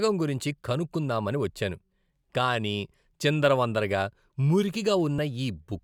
గురించి కనుక్కుందామని వచ్చాను కానీ చిందరవందరగా, మురికిగా ఉన్న ఈ బుక్